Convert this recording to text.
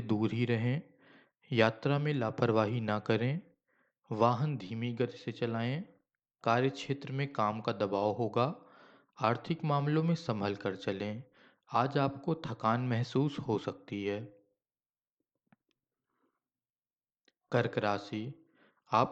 दूर ही रहें यात्रा में लापरवाही ना करें वाहन धीमी गति से चलाएं कार्य क्षेत्र में काम का दबाव होगा आर्थिक मामलों में संभल कर चलें आज आपको थकान महसूस हो सकती है कर्क राशि